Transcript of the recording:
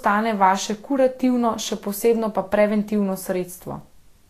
postane vaše kurativno še posebno pa preventivno sredstvo.